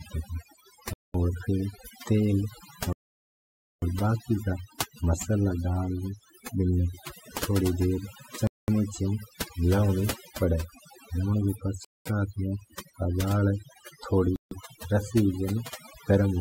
में उन में तेल और नाक मसाला थोड़ी देर चमह चू हिलायो करहां। हिलावणा री बड्ड में बा डाल थोड़ी रसीजन उबलाय